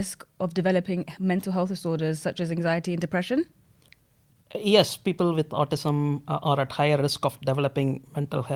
risk of developing mental health disorders such as anxiety and depression? Yes, people with autism uh, are at higher risk of developing mental